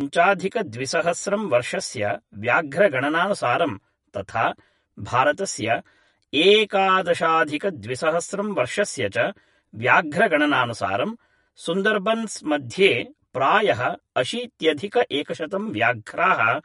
पञ्चाधिकद्विसहस्रं वर्षस्य व्याघ्रगणनानुसारं तथा भारतस्य एकादशाधिकद्विसहस्रं वर्षस्य च व्याघ्रगणनानुसारं सुन्दर्बन्स्मध्ये प्रायः अशीत्यधिकएकशतं व्याघ्राः